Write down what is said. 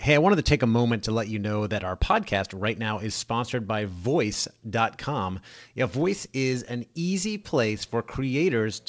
Hey, I wanted to take a moment to let you know that our podcast right now is sponsored by Voice.com. Yeah, Voice is an easy place for creators to